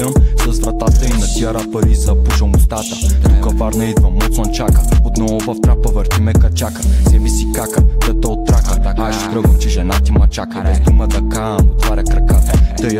флям с вратата И на тия пари запушвам устата Тук варна идвам от слънчака Отново в трапа върти ме качака Вземи си кака, да те отрака Аз ще тръгвам, че жена ти ма чака Без дума да кам, отваря краката да я